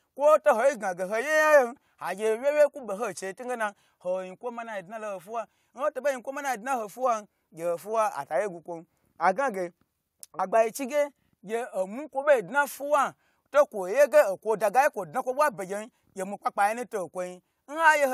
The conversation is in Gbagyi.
kwo to ha gna ge ho ye yan yan ha wye wye yi ku bo ho chei ntungena ho yinkwo manayi dna loho fuwa nhotobo yinkwo manayi dna ho fuwan nho fuwa afa ye gukwon agna ge agbagyi chige omu kwobo dna fuwa to kwo ye ge okwo dagayi kwo dna kwo bwa nbegyen omu kpa kpa yi nu to nkwoyin nha gye